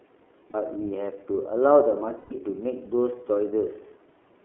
but we have to allow the market to make those choices